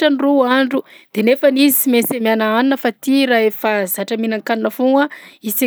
roa andro. De nefany izy sy mainsy amiàna hanina fa ty raha efa zatra mihinan-kanina foagna isaky